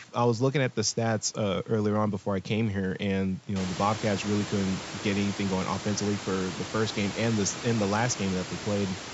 I was looking at the stats uh, earlier on before I came here, and you know the Bobcats really couldn't get anything going offensively for the first game and this in the last game that they played,